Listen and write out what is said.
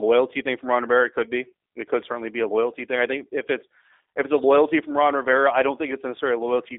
loyalty thing from Ron Rivera? It could be. It could certainly be a loyalty thing. I think if it's if it's a loyalty from Ron Rivera, I don't think it's necessarily a loyalty